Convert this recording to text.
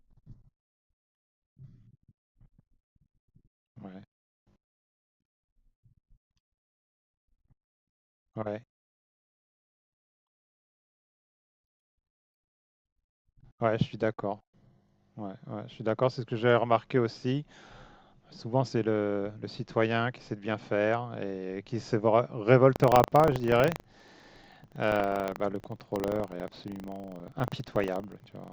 ouais, ouais, ouais, je suis d'accord. Ouais, ouais, je suis d'accord, c'est ce que j'ai remarqué aussi. Souvent, c'est le, le citoyen qui essaie de bien faire et qui se re- révoltera pas, je dirais, Euh, bah, le contrôleur est absolument euh, impitoyable. Tu vois.